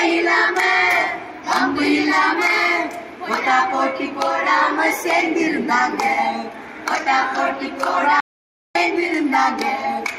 இல்லாம அம்பு இல்லாம ஒட்டா போட்டி போடாம சேர்ந்திருந்தாங்க ஒட்டா போட்டி போடாம சேர்ந்திருந்தாங்க